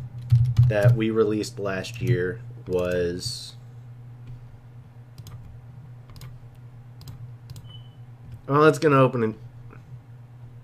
that we released last year was Well, it's gonna open in...